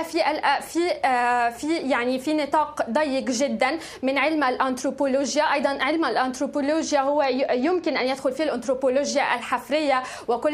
في آه، في آه، في يعني في نطاق ضيق جدا من علم الأنثروبولوجيا أيضا علم الأنثروبولوجيا الانثروبولوجيا هو يمكن ان يدخل فيه الانثروبولوجيا الحفريه وكل